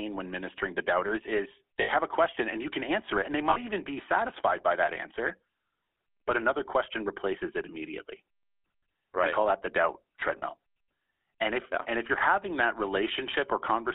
when ministering to doubters is they have a question and you can answer it, and they might even be satisfied by that answer. But another question replaces it immediately. Right. I call that the doubt treadmill. And if yeah. and if you're having that relationship or